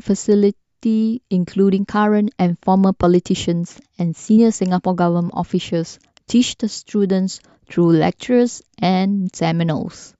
facility including current and former politicians and senior Singapore Government officials teach the students through lectures and seminars